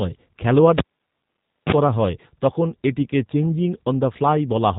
খেলোয়াড়দের করা হয়, তখন এটাকে চেঞ্জিং অন দ ফ্লাই বলা